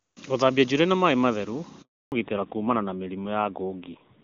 Gũthambia njuĩrĩ na maĩ matheru nĩgũkũgitĩra kuumana na mĩrimũ ya ngungi.